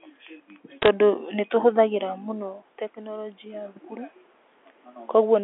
tondũ nĩ tũhũthagĩra mũno tekinoronjĩ ya thukuru, kwoguo